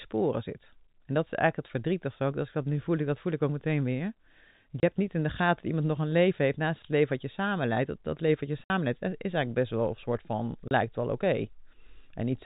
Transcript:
sporen zit. En dat is eigenlijk het verdrietigste ook. Dat, ik dat nu voel ik, dat voel ik ook meteen weer je hebt niet in de gaten dat iemand nog een leven heeft naast het leven wat je samen leidt. Dat, leven wat je samen leidt is eigenlijk best wel een soort van, lijkt wel oké. En niet